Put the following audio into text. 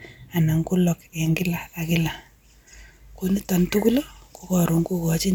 anan kolok en kila ok kila, koniton tukuli kokorun kokojin